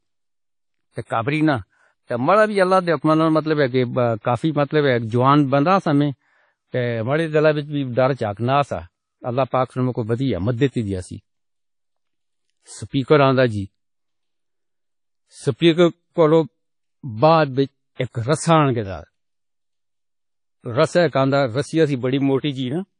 تو قبر ہے نا۔ تمہارا بھی اللہ دے اپنا نام مطلب ہے کہ کافی مطلب اک جوان بنا۔ ہمیں تو بڑی دل بیچ بیچ ڈر ناسا اللہ پاک نے کچھ بڑھیا مدد دی تھی۔ سپیکر آندا جی۔ سپیکر کال بعد میں اک رس آن کے ساتھ رسّتے کا رس بڑی موٹی چیز ہے۔